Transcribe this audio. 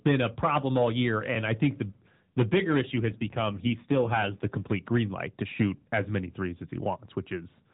been a problem all year, and I think the the bigger issue has become he still has the complete green light to shoot as many threes as he wants, which is